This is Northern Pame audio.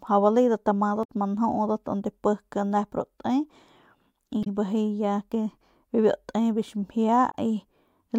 mjau baledat amadat amadat ama njudat onde pik nep te y bijiy ke ya te biu ximjia